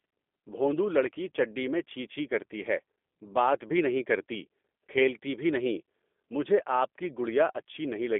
بھوندو لڑکی چڈی میں چھی چھی کرتی ہے، بات بھی نہیں کرتی، کھیلتی بھی نہیں۔ مجھے آپ کی گڑیا اچھی نہیں